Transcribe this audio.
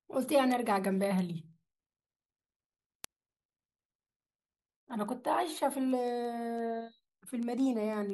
قلت يعني ارجع جنب اهلي انا كنت عايشة في ال- في المدينة يعني